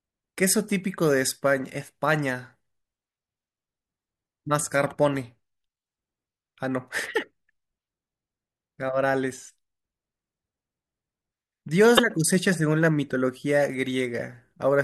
Queso típico de España. España. Mascarpone. Ah, no. Cabrales. Dios de la cosecha según la mitología griega. Ahora